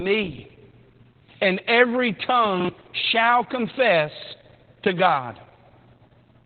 me, and every tongue shall confess to God.